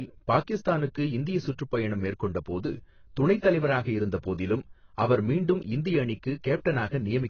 பாகிஸ்தானுக்கு இந்திய சுற்றுப்பயணம் மேற்கொண்டபோது துணைத் தலைவராக இருந்த போதிலும், அவர் மீண்டும் இந்திய அணிக்கு கேப்டனாக